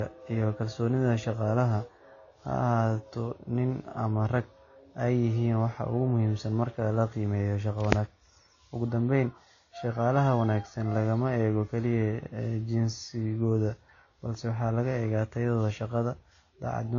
iyo kalsoonida shaqaalaha – ha ahaado nin ama naag – ay yihiin waxa ugu muhiimsan marka la qiimeynayo shaqo wanaag. Ugu dambayn, shaqaalaha wanaagsan lagama eego keliya jinsigooda, balse waxaa la eegaa tayadooda shaqo, daacadnimada,